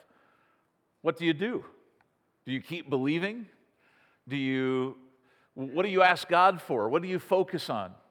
what do you do? Do you keep believing? Do you, what do you ask God for? What do you focus on?